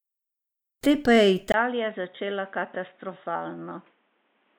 Te pa je Italija začela katastrofalno.